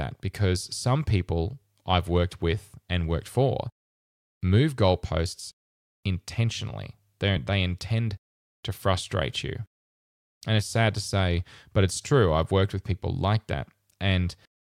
that because some people I've worked with and worked for move goalposts intentionally. They, they intend to frustrate you. And it's sad to say, but it's true. I've worked with people like that. And